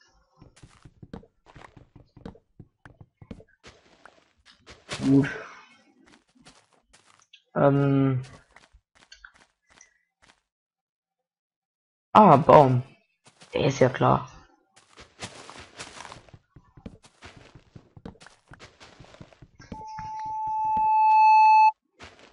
Gut. Ähm. Ah, Baum. Der ist ja klar.